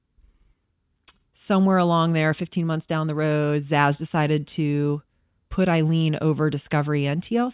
somewhere along there, 15 months down the road, Zaz decided to put Eileen over Discovery and TLC.